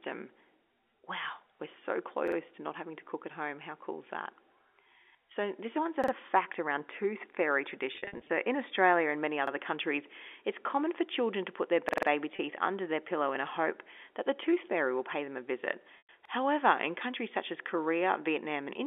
Wow, we're so close to not having to cook at home. How cool is that? So, this one's a fact around tooth fairy tradition. So, in Australia and many other countries, it's common for children to put their baby teeth under their pillow in a hope that the tooth fairy will pay them a visit. However, in countries such as Korea, Vietnam, and